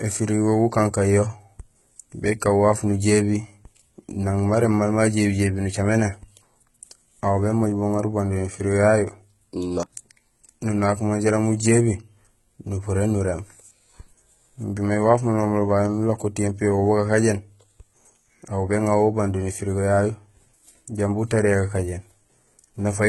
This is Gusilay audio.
Ēfirigo gukakaan yo békaan waaf nujébi, nang maréém maal majébijébi nucaméné, aw bémooj mo uŋaar ubando néfirigo yayu, nunaak mo jaraam mujébi, nupuréén nuréém. Imbi may waaf nunomulo babu éni ulako tiyééŋ piyo wo bugakajéén, aw béŋawo ubando néfirigo yayu jambi utariya gakajéén. Nafa